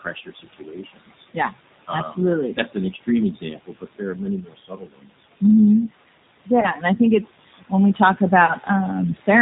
pressure situations. Yeah, um, absolutely. that's an extreme example, but there are many more subtle ones. Mm-hmm. Yeah, and I think it's when we talk about um,